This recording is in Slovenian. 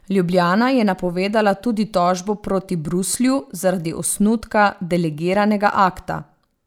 Ljubljana je napovedala tudi tožbo proti Bruslju zaradi osnutka delegiranega akta.